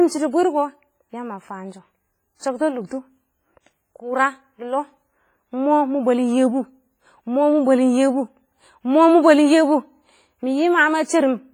shɪdɔ bwɪɪr kɔ yama fa ɪng shɔ. Shakta lʊktʊ kʊra dɪ lɔ ɪng mɔ mɪ bwɛlɪn yɛbʊ, ɪng mɔ mɪ bwɛlɪn Yebu ɪng mɔ mɪ bwɛlɪn yebnu ɪng mɔ mɪ bwɛlɪn yɛbʊ, mɪ yɪm ma shɛrɪm